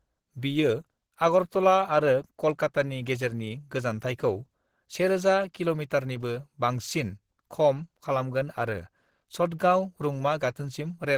बियो अगरतला आरो कोलकातानि गेजेरनि गोजानथाइखौ 1000 किलोमीटरनिबो बांसिन खम खालामगोन आरो चटगांव रुंमा गाथोनसिम